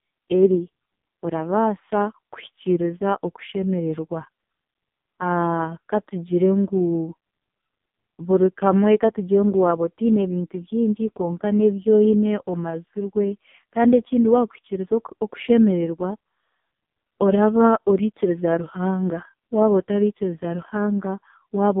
eri, orabaasa kuhikiiriiza okushemererwa katugire ngu buri kamwe katugire ngu waaba otiine bintu bingi konka n'ebi oine omazirwe, kandi ekindi wa kuhikiiriza oku- okushemererwa, oraba oriikiriza Ruhanga, waaba otariikiriza Ruhanga, waaba